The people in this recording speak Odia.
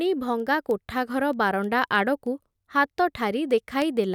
ଭଙ୍ଗା କୋଠାଘର ବାରଣ୍ଡା ଆଡ଼କୁ, ହାତଠାରି ଦେଖାଇ ଦେଲା